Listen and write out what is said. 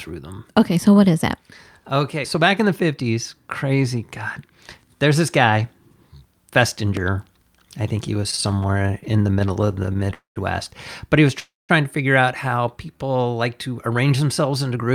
through them. Okay, so what is it? Okay, so back in the 50s, crazy God, there's this guy, Festinger, I think he was somewhere in the middle of the Midwest. But he was trying to figure out how people like to arrange themselves into